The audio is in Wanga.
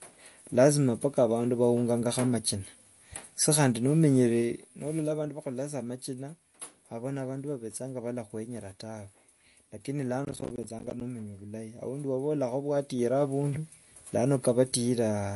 lazima mpaka bandu baungangakho machina. So nomenyere nolola bandu bakhulasia machina abo ni abandu ababechanga balakhwinyira tawe, lakini sa obechanga omenya bhilai, oundi wabolakho bwateri abundu lano kanabatura